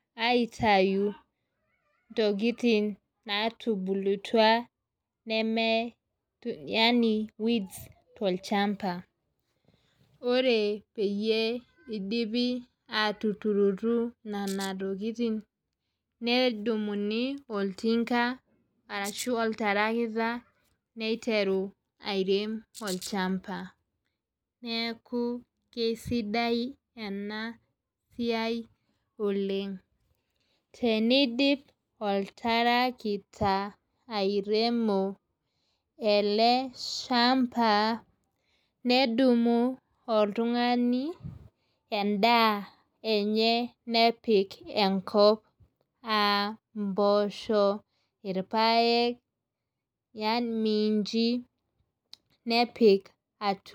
aitayu intokitin natubulutua neme yaani weeds tolchamba. Ore peyie idipi atuturutu nena tokitin nedumuni oltinka arashu olatarakita neiteru airem olchamba. Neeku keisidai enaa siai oleng'. Tenidim oltarakita airemo ele shamba nedumu oltung'ani edaa enye nepik enkop aa imposho, irpaek minchi nepik atua